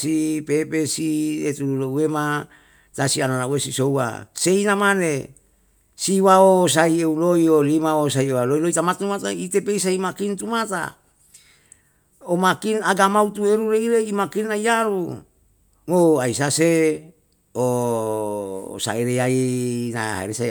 pepesi, etulu leuwema ta si anannuwe si souwe. Seina mane, siwa'o sai eulo yo lima, o sai uyalou loi tamata mata ite pisaima kin tuamata, omakin agama utuweru reire, imakin aiyaru, mo aisa se osairiyai na harisae